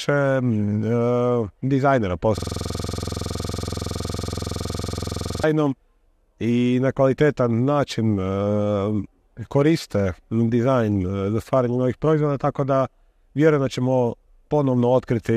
e, dizajnera postoji dizajnom, i na kvalitetan način e, koriste dizajn e, za stvaranje novih proizvoda, tako da vjerujem da ćemo ponovno otkriti